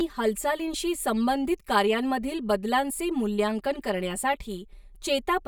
हालचालींशी संबंधित कार्यांमधील बदलांचे मूल्यांकन करण्यासाठी चेता